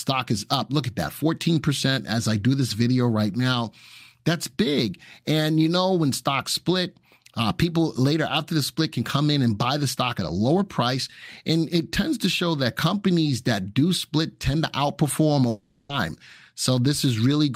stock is up. Look at that 14% as I do this video right now. That's big. And you know, when stocks split, uh, people later after the split can come in and buy the stock at a lower price. And it tends to show that companies that do split tend to outperform time. So this is really